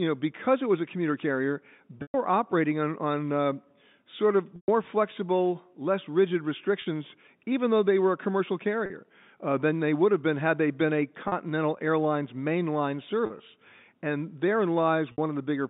know, because it was a commuter carrier, they were operating on, on uh, sort of more flexible, less rigid restrictions, even though they were a commercial carrier, uh, than they would have been had they been a Continental Airlines mainline service. And therein lies one of the bigger